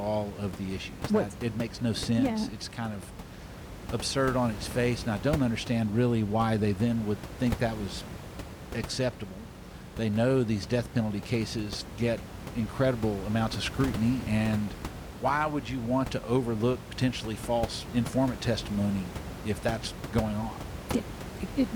all of the issues? That, it makes no sense. Yeah. It's kind of absurd on its face. And I don't understand really why they then would think that was acceptable. They know these death penalty cases get incredible amounts of scrutiny. And why would you want to overlook potentially false informant testimony if that's going on? it, it